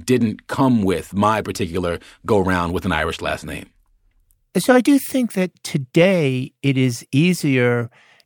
didn't come with my particular go round with an Irish last name. So I do think that today it is easier